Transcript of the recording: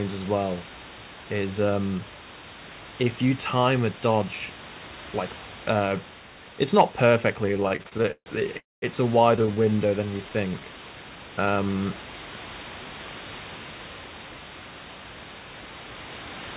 as well is um if you time a dodge like uh it's not perfectly like that it's a wider window than you think. Um